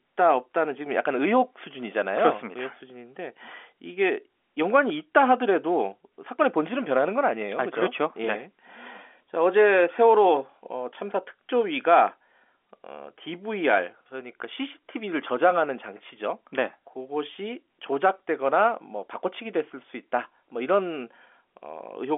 있다 없다는 지금 약간 의혹 수준이잖아요. 그렇습니다. 의혹 수준인데 이게 연관이 있다 하더라도 사건의 본질은 변하는 건 아니에요. 아 그렇죠? 예. 네. 자, 어제 세월호 어, 참사 특조위가 어, DVR 그러니까 CCTV를 저장하는 장치죠. 네. 그것이 조작되거나 뭐 바꿔치기 됐을 수 있다. 뭐 이런 어,